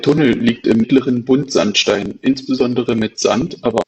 Tunnel liegt im Mittleren Buntsandstein insbesondere mit Sand-, aber